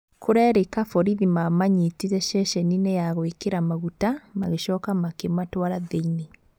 Kũrerĩka borithi mamanyitire ceceni-inĩ ya gwĩkĩra maguta magĩcoka makĩmatwara thĩ-inĩ.